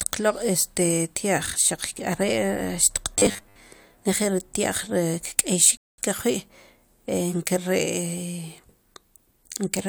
xtiqlo'q este tia'j are ri xtiqtij nejel ri tia'j ri kk'eyxik ajwi' e inkare' e nkar'e